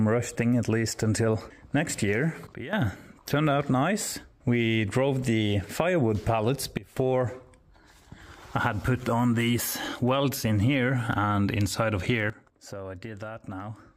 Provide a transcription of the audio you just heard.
rusting at least until next year. But yeah, turned out nice. We drove the firewood pallets before I had put on these welds in here and inside of here. So I did that now,